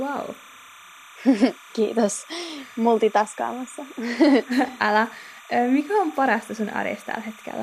wow. Kiitos multitaskaamassa. Älä. Mikä on parasta sun arjessa tällä hetkellä?